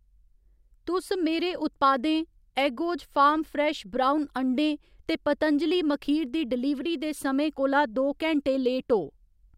तुस मेरे उत्पादें एगोज फार्म फ्रैश ब्रउन अंडें ते पतंजलि मखीर दी डलीवरी दे समें कोला दो घैंटें लेट ओ